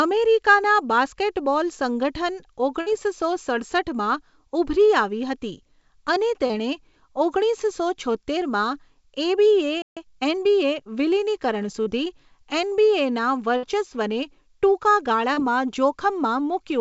અમેરિકાના બાસ્કેટબોલ સંગઠન ઓગણીસસો સડસઠમાં ઉભરી આવી હતી અને તેણે ઓગણીસસો છોત્તેમાં એબીએ એનબીએ વિલિનીકરણ સુધી એનબીએ ના વર્ચસ્વને ટૂંકા ગાળામાં જોખમમાં મુક્યું